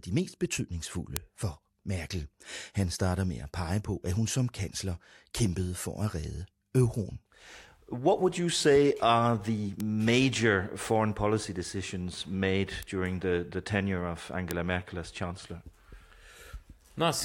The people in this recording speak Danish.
de mest betydningsfulde for Merkel. Han starter med at pege på, at hun som kansler kæmpede for at redde euroen. What would you say are the major foreign policy decisions made during the, the tenure of Angela Merkel as chancellor? Now,